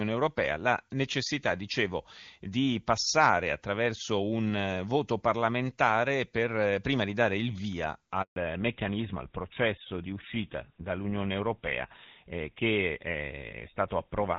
Europea, la necessità, dicevo, di passare attraverso un eh, voto parlamentare per, eh, prima di dare il via al meccanismo, al processo di uscita dall'Unione Europea eh, che è stato approvato